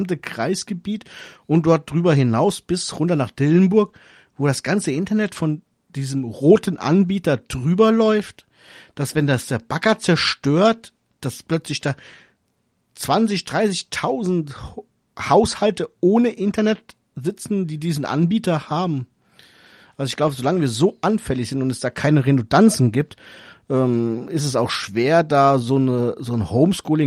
Kreisgebiet und dort drüber hinaus bis runter nach Dillenburg, wo das ganze Internet von diesem roten Anbieter drüber läuft, dass wenn das der Bagger zerstört, dass plötzlich da 20, 30.000 Haushalte ohne Internet sitzen, die diesen Anbieter haben. Also ich glaube, solange wir so anfällig sind und es da keine Redundanzen gibt, ähm, ist es auch schwer, da so, eine, so ein Homeschooling